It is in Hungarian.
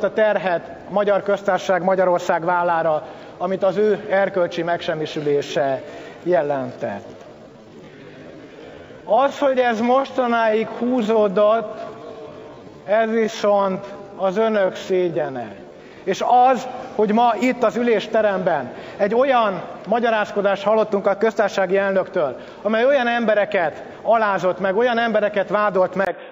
a terhet a magyar köztársaság Magyarország vállára, amit az ő erkölcsi megsemmisülése jelentett. Az, hogy ez mostanáig húzódott, ez viszont az önök szégyene. És az, hogy ma itt az ülésteremben egy olyan magyarázkodást hallottunk a köztársasági elnöktől, amely olyan embereket alázott meg, olyan embereket vádolt meg, akik a maguk részéről az erkölcs